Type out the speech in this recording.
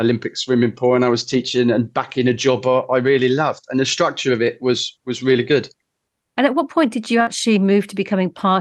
Olympic swimming pool, and I was teaching and backing a job I really loved, and the structure of it was was really good. And at what point did you actually move to becoming part